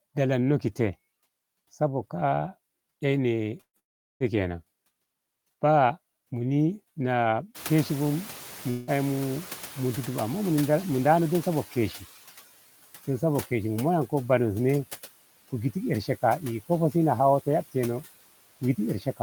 dalonno ki te sabok ka'a eiyo na kenan ta muni na keshi bu muni ai mu tutuba amma muni mu dano sabok keshi mu dano sabok keshi mu moyanko banon e ku giti ershe ka e ko hotis na hawonto yabte no ngu giti ershe